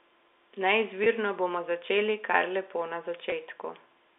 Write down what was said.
Neizvirno bomo začeli kar lepo na začetku.